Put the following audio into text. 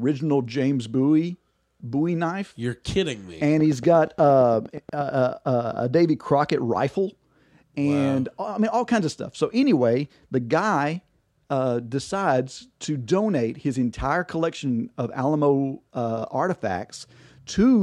original James Bowie Bowie knife. You're kidding me. And he's got uh, a, uh, a, uh, uh, a, Davy Crockett rifle, and wow. I mean all kinds of stuff. So anyway, the guy uh, decides to donate his entire collection of Alamo uh, artifacts to